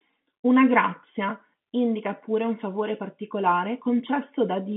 Una "grazia" indica pure un favore particolare concesso da